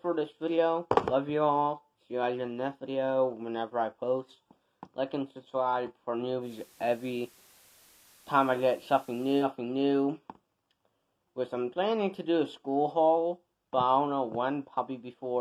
for this video. Love you all. See you guys in the next video whenever I post. Like and subscribe for new reviews every time I get something new. Which I'm planning to do a school haul, but I don't know when, probably before